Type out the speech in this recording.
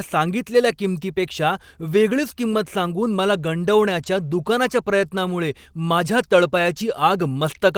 सांगितलेल्या किंमतीपेक्षा वेगळीच किंमत सांगून मला गंडवण्याच्या दुकानाच्या प्रयत्नामुळे माझ्या तळपायाची आग मस्तकात